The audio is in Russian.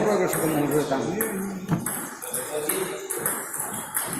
проигрышу мы уже там.